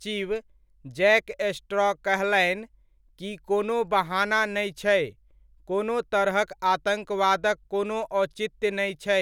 सचिव Jack Straw कहलनि कि कोनो बहाना नै छै, कोनो तरहक आतङ्कवादक कोनो औचित्य नै छै।